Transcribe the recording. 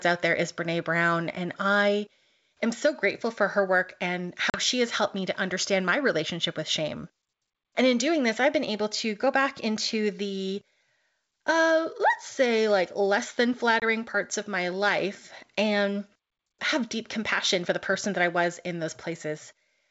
out there, is Brene Brown. And I am so grateful for her work and how she has helped me to understand my relationship with shame. And in doing this, I've been able to go back into the uh, let's say, like less than flattering parts of my life and have deep compassion for the person that I was in those places